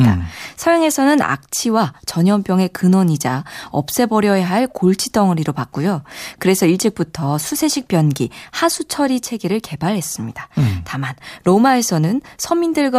음. 서양에서는 악취와 전염병의 근원이자 없애버려야 할 골치 덩어리로 봤고요. 그래서 일찍부터 수세식 변기, 하수 처리 체계를 개발했습니다. 음. 다만 로마에서는 서민들과